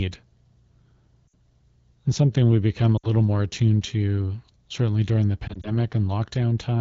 need? And something we become a little more attuned to, certainly during the pandemic and lockdown time,